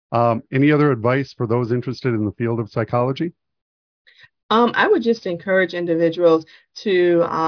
Um, any other advice for those interested in the field of psychology? Um, I would just encourage individuals to